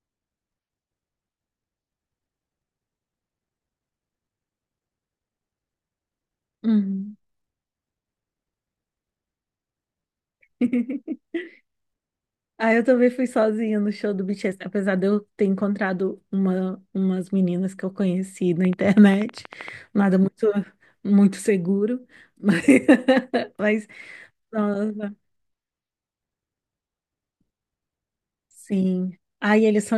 Uhum. Ah, eu também fui sozinha no show do BTS, apesar de eu ter encontrado uma, umas meninas que eu conheci na internet, nada muito, muito seguro, mas, mas nossa, sim. Ai, eles são